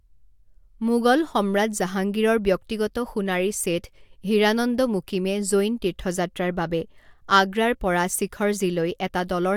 মোগল সম্ৰাট জাহাংগীৰৰ ব্যক্তিগত সোণাৰী শেঠ হিৰাানন্দ মুকিমে জৈন তীৰ্থযাত্ৰাৰ বাবে আগ্ৰাৰ পৰা শিখৰজীলৈ এটা দলৰ